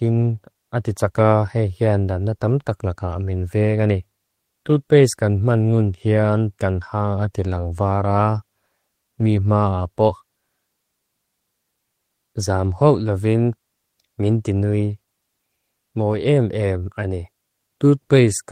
ati chakha he. Hiyan nan natam taklaka minvega ni dut peis kan man ngun hiyan kanha ati langvara mi. Maa poka dut peis